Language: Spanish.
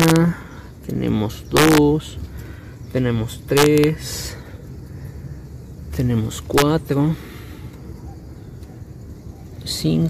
una, tenemos dos, tenemos tres, tenemos cuatro, cinco,